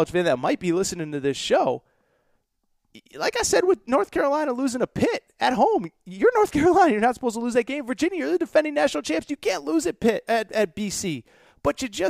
fan that might be listening to this show, like I said, with North Carolina losing a Pitt at home, you're North Carolina. You're not supposed to lose that game. Virginia, you're the defending national champs. You can't lose at Pitt at, at BC, but you just